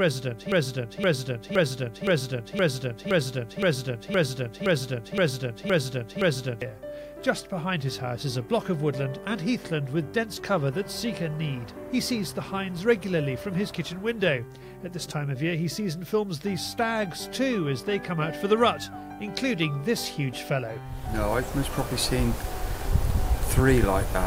deer. Just behind his house is a block of woodland and heathland with dense cover that sika need. He sees the hinds regularly from his kitchen window. At this time of year, he sees and films the stags too as they come out for the rut, including this huge fellow. No, I've most probably seen three like